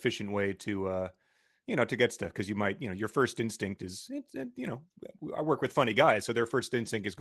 efficient way to, uh, you know, to get stuff because you might, you know, your first instinct is, it, eh, it, eh, you know, I work with funny guys, so their first instinct is